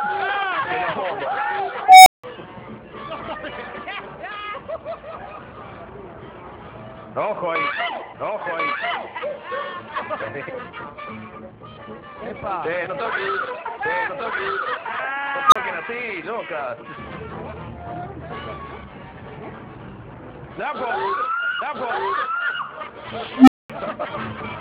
Te la pongo. Ojo ahí. Ojo ahí. Epa. Sí, no toques Sí, no toques No toquen ah. así, locas. ¡Napo! ¡Napo!